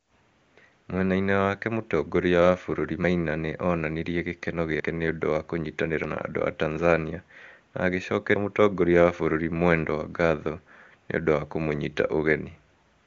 Mwena-inĩ wake, Mũtongoria wa bũrũri Maina nĩ onanirie gĩkeno gĩake nĩ ũndũ wa kũnyitanĩra na andũ a Tanzania na agĩcokeria Mũtongoria wa bũrũri Mwendwa ngatho nĩ ũndũ wa kũmũnyita ũgeni.